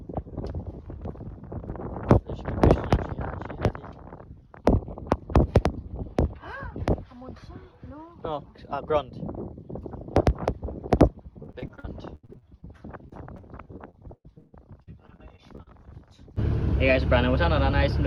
No, uh, grunt. Big grunt. Hey guys, Brandon, what's on? nice little